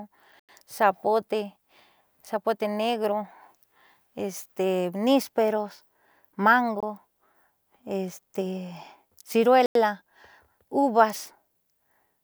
zapote, zapote negro, este nisperos, mango, ciruela, uvas